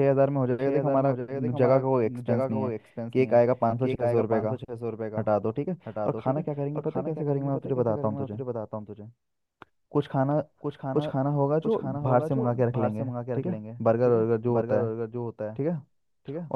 छः हज़ार में हो जाएगा देख हमारा जगह का कोई एक्सपेंस नहीं है केक आएगा पाँच सौ छः सौ रुपये का हटा दो ठीक है और खाना क्या करेंगे पता है कैसे करेंगे मैं तुझे बताता हूँ तुझे कुछ खाना कुछ खाना होगा जो बाहर से मंगा के रख लेंगे ठीक है बर्गर वर्गर जो होता है ठीक है